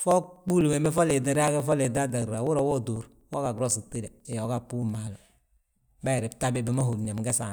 fo ɓúuli gembe fo liiti raa gi fo liitaa tti raa uhúri yaa, wo ttúur wo ga grose gtida haa uga ɓúu maalu. Bayiri bta bi ma húrin yaa, bge